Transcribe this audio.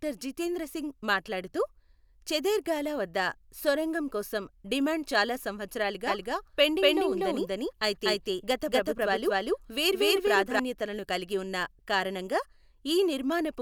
జితేంద్ర సింగ్ మాట్లాడుతూ ఛథేర్గాలా వద్ద సొరంగం కోసం డిమాండ్ చాలా సంవత్సరాలుగా పెండింగ్లో ఉందని అయితే గత ప్రభుత్వాలు వేర్వేరు ప్రాధాన్యతలను కలిగి ఉన్న కారణంగా ఈ నిర్మాణపు